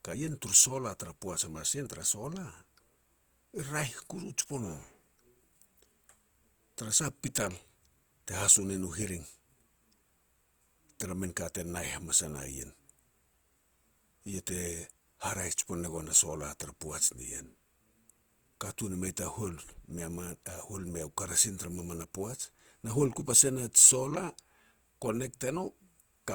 Ka ien turu solar tara poaj hamas nien, tara solar, e raeh kuru jipon no. Tara sah, pital te haso ne no hiring tara min ka te nai hamas a na ien. Eiau te haraeh jipon me goan a solar tara poaj ni ien. Katun mei ta hual me man u karasin tara maman a poaj. Na hual ku pas e na ji solar, konek e no, kap